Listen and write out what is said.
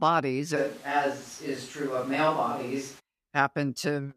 bodies, as is true of male bodies, happen to